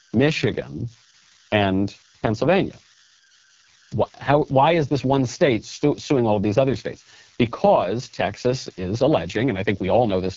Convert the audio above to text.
Michigan, and Pennsylvania. Why, how, why is this one state stu- suing all of these other states? Because Texas is alleging, and I think we all know this